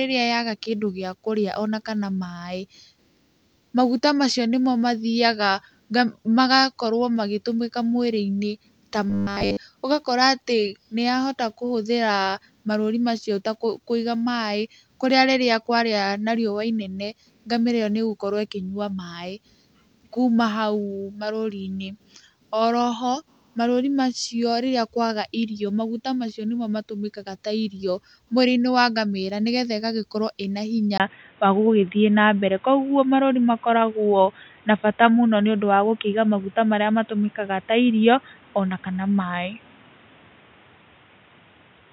rĩrĩa yaaga kĩndũ gĩa kũrĩa ona kana maaĩ, maguta macio nĩmo mathiaga magakorwo magĩtũmĩka mwĩrĩ-inĩ ta maaĩ, ũgakora atĩ nĩ yahota gũhũthĩra marũũri macio ta kũiga maaĩ, kũrĩa rĩrĩa kwagĩa na riũa inene ngamĩra ĩyo nĩ ĩgũkorwo ĩkĩnyua maaĩ kuuma hau marũũri-inĩ. Oroho, marũũri macio rĩrĩa kwaga irio maguta macio nĩmo matũmĩkaga ta irio mwĩrĩ-inĩ wa ngamĩra, nĩ getha ĩgagĩkorwo ĩna hinya wa gũgĩthiĩ na mbere, kũguo marũũri makoragwo na bata mũno nĩ ũndũ wa gũkĩiga maguta marĩa matũmĩkaga ta irio ona kana ta maaĩ.